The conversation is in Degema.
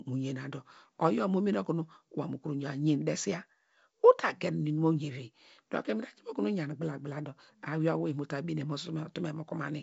mu yena dor oyor mo mene okunu wor mu yen desia, uta gen munu uyen owei vivi dor kem uda ja okunu uyan okpoki yor gbulagbula dor owiye owiny mu ta bine mu otu me su kumany